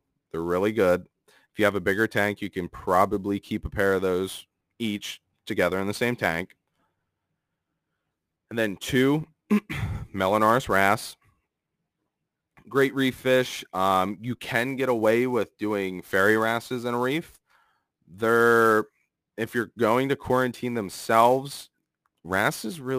They're really good. If you have a bigger tank, you can probably keep a pair of those each together in the same tank. And then two, Melanoris ras. Great reef fish. Um, you can get away with doing fairy rasses in a reef. They're if you're going to quarantine themselves, rasses really